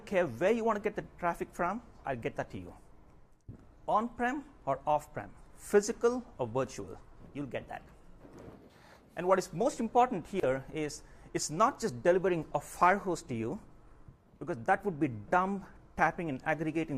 care where you want to get the traffic from, I'll get that to you. On-prem or off-prem, physical or virtual, you'll get that. And what is most important here is it's not just delivering a fire hose to you, because that would be dumb tapping and aggregating